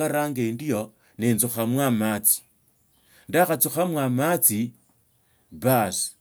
ndakharanga endio nenzukhama amatsi ndakhatsukhamo amatsi bas